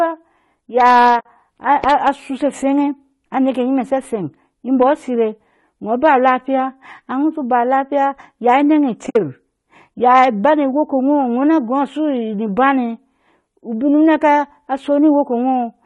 ya ashu she fengeŋ aneke enyime she fen imbɔɔ ashiire iwɔɔ lafia, ai inyo shu baa lahfia ya anaŋ a cessocer, ya ibaŋa wɔkewo wo na go a sho i bin eh ubin unake asho ni woke wo